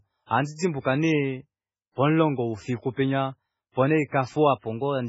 ohandi dimbuka nee pomulongo woufiku penya opo nee haikafuwapo handiya